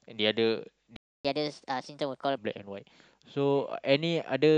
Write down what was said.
and the other the other uh symptom would call black and white so any other